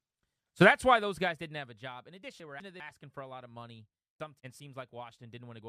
So that's why those guys didn't have a job. In addition to they were asking for a lot of money and some teams like Washington didn't want to go